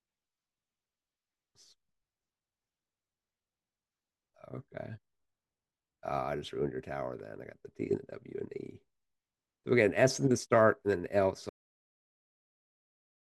okay. Oh, I just ruined your tower then. I got the T and the W and the E. So we got an S in the start and an L somewhere